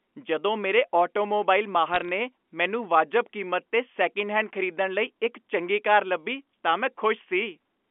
ਜਦੋਂ ਮੇਰੇ ਆਟੋਮੋਬਾਈਲ ਮਾਹਰ ਨੇ ਮੈਨੂੰ ਵਾਜਬ ਕੀਮਤ 'ਤੇ ਸੈਕਿੰਡਹੈਂਡ ਖ਼ਰੀਦਣ ਲਈ ਇੱਕ ਚੰਗੀ ਕਾਰ ਲੱਭੀ ਤਾਂ ਮੈਂ ਖ਼ੁਸ਼ ਸੀ।